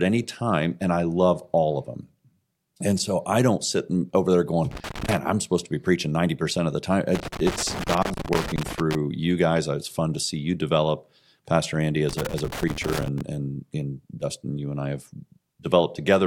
any time, and I love all of them. And so I don't sit over there going, man, I'm supposed to be preaching 90% of the time. It's God's working through you guys. It's fun to see you develop. Pastor Andy as a, as a preacher and, and, and Dustin, you and I have developed together,